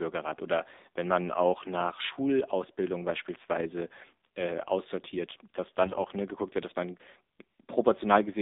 Bürgerrat. Oder wenn man auch nach Schulausbildung beispielsweise äh, aussortiert, dass dann auch ne, geguckt wird, dass man proportional gesehen